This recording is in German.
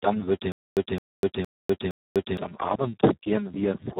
Dann wird den am Abend gehen wir